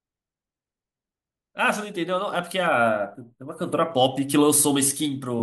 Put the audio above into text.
Ah, você não entendeu, não? É porque a, tem uma cantora pop que lançou uma skin